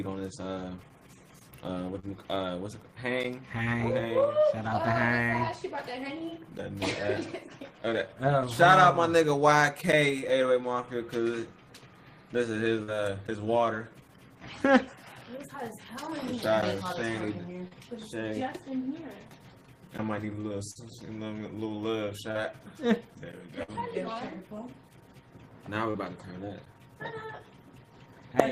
on this uh uh, what's it, uh, what's it, Hang. Hang. Hang. Shout out oh, to Hang. God, she about that honey. That nigga. oh, that. Oh, Shout out my nigga YK 808 Mafia because this is his uh his water. it hot as hell in here. Shout out Shane. Shane. Just in here. I might need a little, little, little love shot. there we go. Now we about to turn that. Hey,